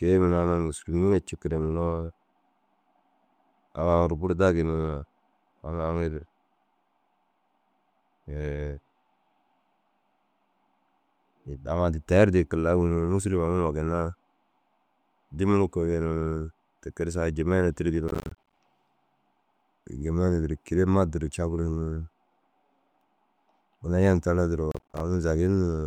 kôi mere amma mûslimina cikire ŋiroo aŋ aŋ ru buru dagu ni aŋ aŋ ru aŋ aŋ ru tayi ru dîyi kilahayinigi ni mûsulim haŋima ginna dimira kege ni tike ru saga Jimene tirdu ni Jimene ru kilemat duro caŋgir ni. Yuna yanir taraa duro aũ zagin «